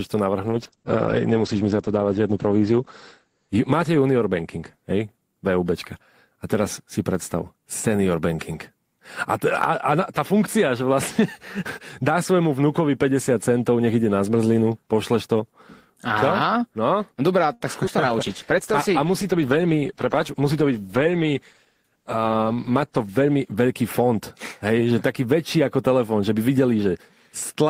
to navrhnúť. nemusíš mi za to dávať jednu províziu. Máte junior banking, hej? VUBčka. A teraz si predstav, senior banking. A, t- a, a tá funkcia, že vlastne dá svojmu vnúkovi 50 centov, nech ide na zmrzlinu, pošleš to. Aha. Čo? No? Dobrá, tak skús to naučiť. Predstav a, si... A musí to byť veľmi, prepáč, musí to byť veľmi uh, mať to veľmi veľký fond. Hej, že taký väčší ako telefón, že by videli, že stlač